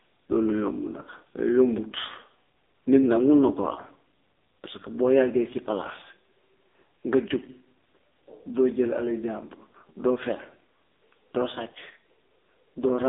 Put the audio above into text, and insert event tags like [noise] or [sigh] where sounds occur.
[noise] loolu yomb na la yombut, nit nag mun na koo am, parce que boo yàggee si palaas nga jub [noise] doo jël alalu jàmbur, doo fen, doo sàcc, doo